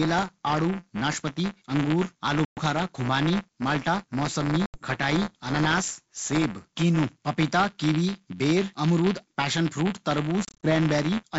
केला आड़ू, नाशपाती, आलुबुखारा, खुमानी, माल्टा, मौसमी, खटाई, अनानास, सेब, किन्नू, पपीता, कीवी, बेर, अमरुद, पेसन फ्रूट, तरबूज, ग्रेन बैरी,